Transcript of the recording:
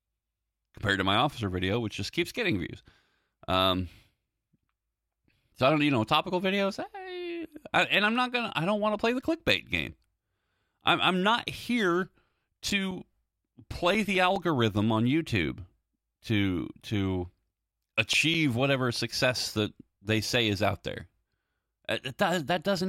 compared to my officer video which just keeps getting views um so i don't you know topical videos eh, I, and I'm not gonna. I don't want to play the clickbait game. I'm I'm not here to play the algorithm on YouTube to to achieve whatever success that they say is out there. Uh, that that doesn't